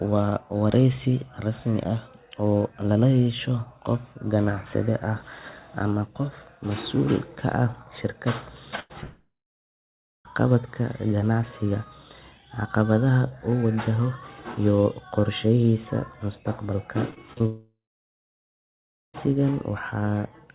waa wareysi rasmi ah oo lala yeesho qof ganacsade ah ama qof mas’uul ka ah shirkad si waxqabadka ganacsiga, caqabadaha uu wajahayo, iyo qorshayaashiisa mustaqbalka. Inta wareysigan waxaa